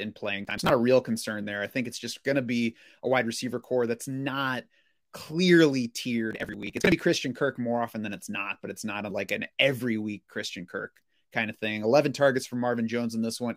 in playing time. It's not a real concern there. I think it's just going to be a wide receiver corps that's not clearly tiered every week. It's going to be Christian Kirk more often than it's not, but it's not a, like an every week Christian Kirk kind of thing. 11 targets for Marvin Jones in this one,